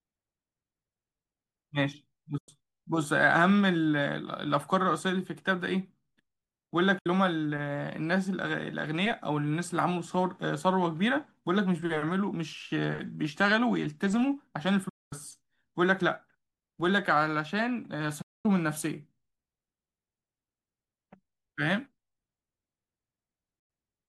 ماشي بص بص اهم ال- الافكار الرئيسيه اللي في الكتاب ده ايه بيقول لك اللي هم ال- الناس الأغ- الاغنياء او الناس اللي عملوا ثور- آه، ثروه كبيره بيقول لك مش بيعملوا مش آه، بيشتغلوا ويلتزموا عشان الفلوس بس بيقول لك لا بيقول لك علشان آه، صحتهم النفسيه فاهم